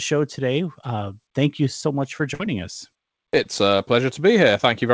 show today. Uh, thank you so much for joining us. It's a pleasure to be here. Thank you